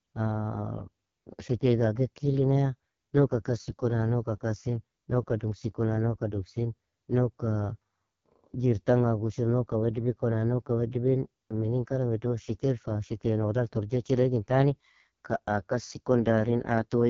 shiteiga ag ikilinaya, nougka kasi kon aa nougka kasin, nougka dungsi kon, aa nougka dugsin, nougka jirtanga ag ushir, nougka wadibe kon, aa nougka wadibin, minin karamido? Shiteel fa shiteen odal turjechire igintani, aa kasi kon darin, aa twiy